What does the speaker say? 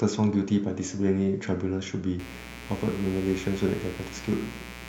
found guilty by disciplinary tribunals should be offered remediation so they are better skilled